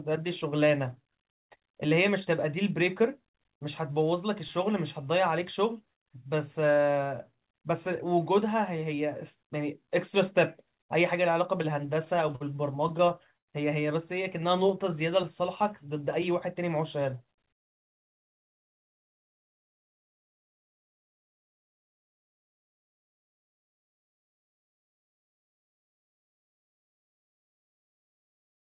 تأدي الشغلانه اللي هي مش تبقى ديل بريكر مش هتبوظ لك الشغل مش هتضيع عليك شغل بس آه، بس وجودها هي هي اس- يعني اكسترا ستيب اي حاجه لها علاقه بالهندسه او بالبرمجه هي هي بس هي كانها نقطه زياده لصالحك ضد اي واحد تاني معهوش شهاده